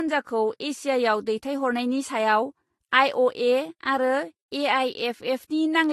हान्जाखौ एशियाआव दैथायहरनायनि सायाव आइ. अ. ए. आरो ए. आइ. एफ. एफ. नि